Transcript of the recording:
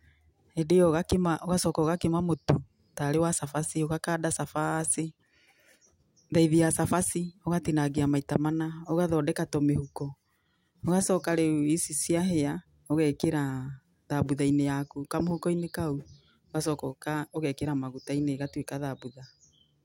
Hĩndĩ ĩyo ũgacoka ũgakima mũtu tarĩ wa cabaci, ũgakanda cabaci, thaithi ya cabaci ũgatinangia maita mana ũgathondeka tũmĩhuko. Ũgacoka rĩu ici ciahĩa ũgekĩra thambutha-inĩ yaku kamũhuko-inĩ kau, ũgacoka ũgekĩra maguta-inĩ igatuĩka thabutha.